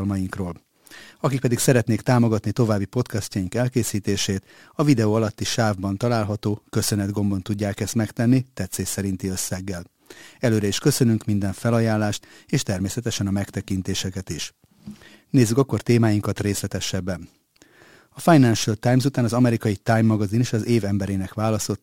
tartalmainkról. Akik pedig szeretnék támogatni további podcastjaink elkészítését, a videó alatti sávban található köszönet gombon tudják ezt megtenni tetszés szerinti összeggel. Előre is köszönünk minden felajánlást, és természetesen a megtekintéseket is. Nézzük akkor témáinkat részletesebben. A Financial Times után az amerikai Time magazin is az év emberének választotta